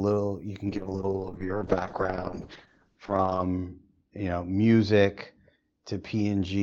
little you can give a little of your background from you know music to P&G